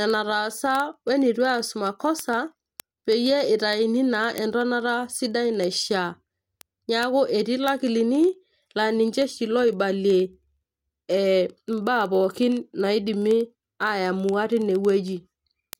enataasa we nitu eas makosa peyie itaini naa entonota sidai naishiaa. neaku etii lakilini naa ninche oshi loibalie e mbaa pookin naidimi ayamua tine wueji .